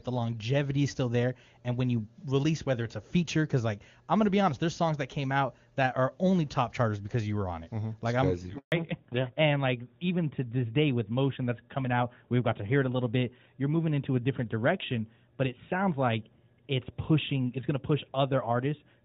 The longevity is still there, and when you release, whether it's a feature, because like I'm gonna be honest, there's songs that came out that are only top charters because you were on it. Mm-hmm. Like I'm crazy. Mm-hmm. right, Yeah. And like even to this day with motion that's coming out, we've got to hear it a little bit. You're moving into a different direction, but it sounds like it's pushing. It's gonna push other artists